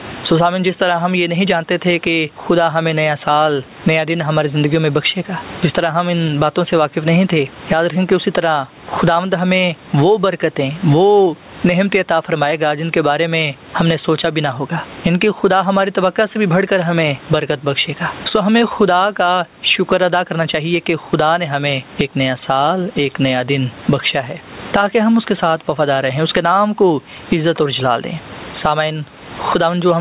سو سامن جس طرح ہم یہ نہیں جانتے تھے کہ خدا ہمیں نیا سال نیا دن ہماری زندگیوں میں بخشے گا جس طرح ہم ان باتوں سے واقف نہیں تھے یاد رکھیں کہ اسی طرح خدا ہمیں وہ برکتیں وہ نحمت عطا فرمائے گا جن کے بارے میں ہم نے سوچا بھی نہ ہوگا ان کی خدا ہماری توقع سے بھی بڑھ کر ہمیں برکت بخشے گا سو ہمیں خدا کا شکر ادا کرنا چاہیے کہ خدا نے ہمیں ایک نیا سال ایک نیا دن بخشا ہے تاکہ ہم اس کے ساتھ وفادار رہیں اس کے نام کو عزت اور جلال دیں سامعین خداون جو